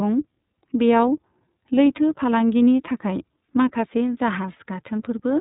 बेयाव लैथो फालांगिनि थाखाय माखासे जाहाज गाथोनफोरबो